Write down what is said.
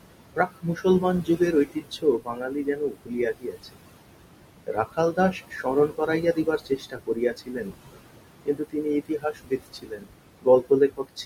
প্রাক মুসলমান যুগের ঐতিহ্য বাঙালি যেন ভুলিয়া গিয়াছে রাখাল দাস স্মরণ করাইয়া দিবার চেষ্টা করিয়াছিলেন কিন্তু তিনি ইতিহাসবিদ ছিলেন গল্পলেখক